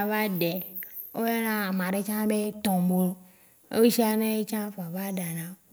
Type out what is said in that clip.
va ɖɛ. O yɔna amaɖe tsã be tɔmolo, o shiã nɛ etsã kpɔa a va ɖanɛ. O